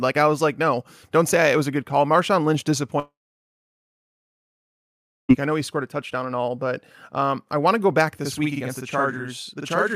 Like I was like, no, don't say it was a good call. Marshawn Lynch disappointed week. I know he scored a touchdown and all, but um, I want to go back this week against the Chargers. The Chargers this